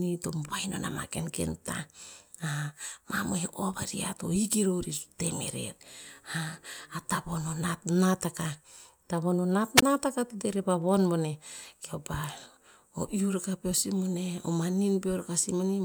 to buah eh non ama kenken tah. mamoih o vari ear to hik e ror to teh meh rer. a tavon o natnat akah, tavon o natnat akah to teh rer pa von boneh. Keo pa, o iuh rakah peo sih boneh, o manin peo rakah sih boneh,